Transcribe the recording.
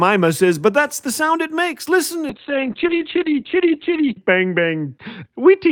Jemima says, but that's the sound it makes. Listen, it's saying chitty chitty, chitty chitty, bang bang. We